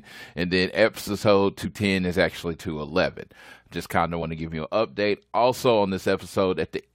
and then episode 210 is actually 211 just kind of want to give you an update also on this episode at the